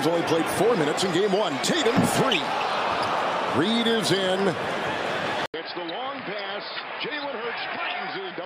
only played four minutes in game one. Tatum, three. Reed is in. Gets the long pass. Jalen Hurts finds a double.